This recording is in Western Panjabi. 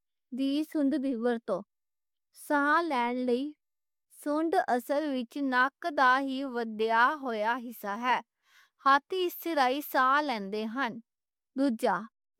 دی سونڈ اصل وچ ناک دا ہی وڈیا ہویا حصہ اے۔ ہاتھی سونڈ نال سانس لیندے ہن۔ دوجھا،